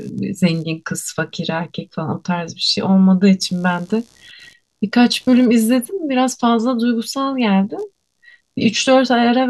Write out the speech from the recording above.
e, zengin kız fakir erkek falan o tarz bir şey olmadığı için ben de Birkaç bölüm izledim. Biraz fazla duygusal geldi. Üç dört ay ara